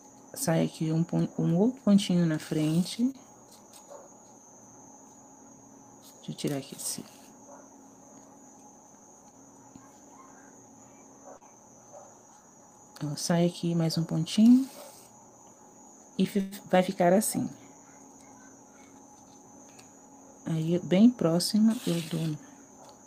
Sai aqui um, um outro pontinho na frente. Deixa eu tirar aqui esse... sai aqui mais um pontinho. E vai ficar assim. Aí, bem próxima, eu dou,